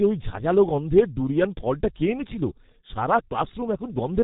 ওই ঝাঁঝালো গন্ধের ডুরিয়ান ফলটা কে এনেছিল? সারা ক্লাসরুম এখন গন্ধে